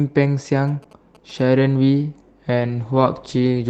Peng Siang Sharon Wee and Huang Qi